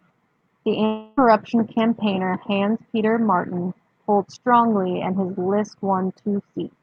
The anti-corruption campaigner Hans-Peter Martin polled strongly and his list won two seats.